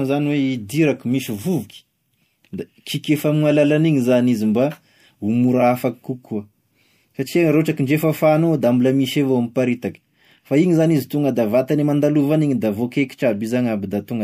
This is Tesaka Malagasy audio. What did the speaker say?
zany hoe hidirako misy vovoky, da kikefa amign'alalan'igny zany izy mba ho mora afaky kokoa, satria raha ohatra ka ndre fafanao da mbola misy avao miparitaky fa iny zany izy tonga da vatagny mandalovagny igny da voakekitry aby izy agn'aby da tonga